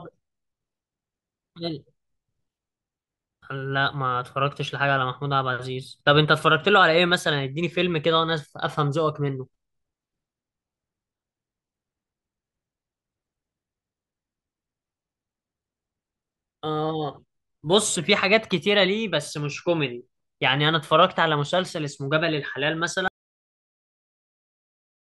لا ما اتفرجتش لحاجة على محمود عبد العزيز طب انت اتفرجت له على ايه مثلا اديني فيلم كده وانا افهم ذوقك منه اه بص في حاجات كتيرة ليه بس مش كوميدي يعني انا اتفرجت على مسلسل اسمه جبل الحلال مثلا